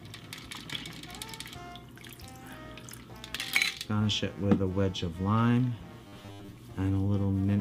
Garnish it with a wedge of lime and a little mint